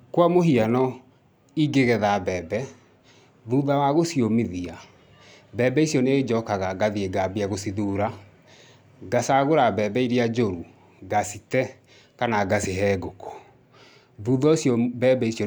Kwa mũhiano ingĩgetha mbembe, thutha wa gũciũmithia mbembe icio nĩ njokaga gathiĩ ngaambia gũcithura, ngacagũra mbembe iria njũru ngacite kana ngacihe ngũkũ. Thutha ũcio mbembe icio